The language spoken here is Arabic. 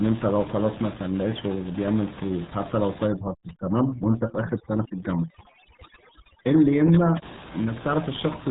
انت لو خلاص مثلا لقيت شغل بيعمل فلوس حتى لو سايد هاسل تمام وانت في اخر سنة في الجامعة ايه اللي يمنع انك تعرف الشخص